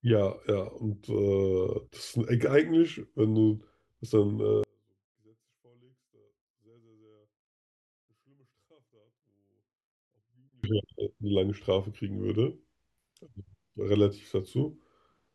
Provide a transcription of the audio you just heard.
ja, ja, und äh, das ist eigentlich, wenn du das dann äh, so gesetzlich vorlegst, äh, sehr, sehr, sehr eine schlimme Straftat, wo auch ein Jugendlicher eine lange Strafe kriegen würde, relativ dazu.